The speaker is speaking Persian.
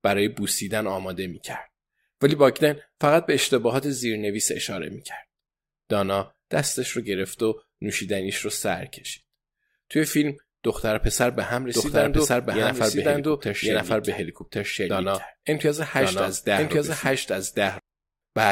برای بوسیدن آماده میکرد. ولی باگدن فقط به اشتباهات زیرنویس اشاره میکرد. دانا دستش رو گرفت و نوشیدنیش رو سر کشید. توی فیلم دختر و پسر به هم رسیدند و یه نفر به هلیکوپتر شلیک کرد. دانا امتیاز 8 از ده رو به فیلم داد.